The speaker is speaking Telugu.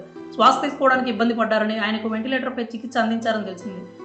శ్వాస తీసుకోవడానికి ఇబ్బంది పడ్డారని ఆయనకు వెంటిలేటర్పై చికిత్స అందించారని తెలిసింది